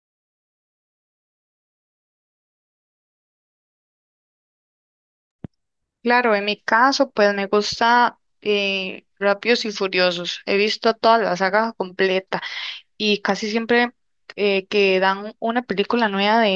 Claro, en mi caso, pues me gusta eh, Rápidos y Furiosos. He visto toda la saga completa y casi siempre eh, que dan una película nueva de